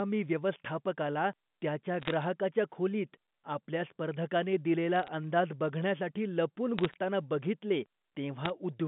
मी व्यवस्थापकाला त्याच्या ग्राहकाच्या खोलीत आपल्या स्पर्धकाने दिलेला अंदाज बघण्यासाठी लपून घुसताना बघितले तेव्हा उद्वेग